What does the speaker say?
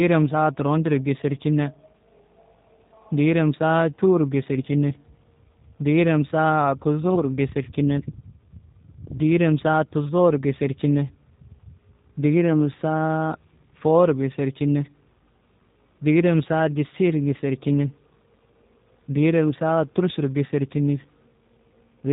Dîgirem saa turon diru gêsercinne, dîgirem saa cûu ru gêsercinne, dîgirem saa aguzuu ru gêsercinne, dîgirem saa tuzoo ru gêsercinne, dîgirem saaa fôu ru gêsercinne, dîgirem saa disii ru gêsercinne, dîgirem saa tûrusu ru gêsercinne,